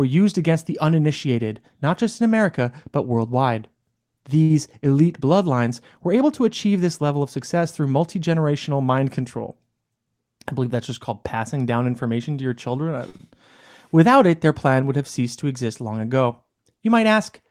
used against the uninitiated, not just in America, but worldwide these elite bloodlines were able to achieve this level of success through multi generational mind control. I believe that's just called passing down information to your children. Uh, without it, their plan would have ceased to exist long ago. You might ask,